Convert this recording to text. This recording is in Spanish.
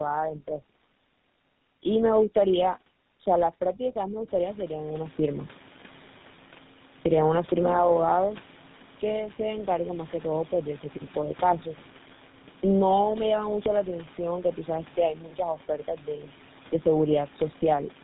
abogada de empresas. Y me gustaría, o sea, las prácticas que más me gustaría serían en una firma. Serían una firma de abogados que se encargue más que todo pues de ese tipo de casos. No me llama mucho la atención que tú sabes que hay muchas ofertas de, de seguridad social.